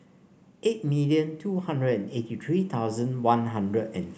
eight million two hundred and eighty three thousand One Hundred and